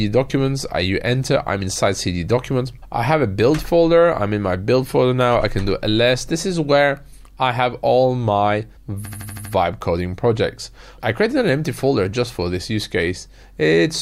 documents. I you enter, I'm inside CD documents. I have a build folder. I'm in my build folder now. I can do ls. This is where I have all my vibe coding projects. I created an empty folder just for this use case. It's